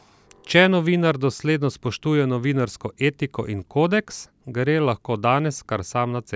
Če novinar dosledno spoštuje novinarsko etiko in kodeks, gre lahko danes kar sam na